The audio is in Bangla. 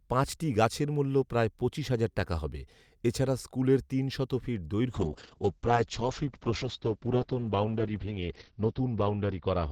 পাঁচটি গাছের মূল্য প্রায় পঁচিশ হাজার টাকা হবে। এছাড়া স্কুলের তিনশত ফিট দৈর্ঘ্য ও প্রায় ছয় ফিট প্রসস্ত পুরাতন বাউন্ডারী ভেঙ্গে নতুন বাউন্ডারী করা